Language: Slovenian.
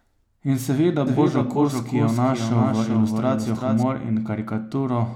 In seveda Božo Kos, ki je vnašal v ilustracijo humor in karikaturo,